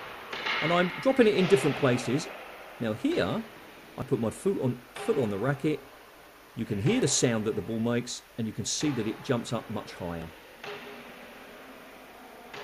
and I'm dropping it in different places now here I put my foot on foot on the racket you can hear the sound that the ball makes and you can see that it jumps up much higher